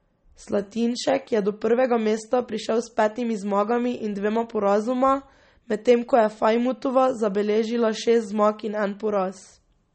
Slatinšek je do prvega mesta prišel s petimi zmagami in dvema porazoma, medtem ko je Fajmutova zabeležila šest zmag in en poraz.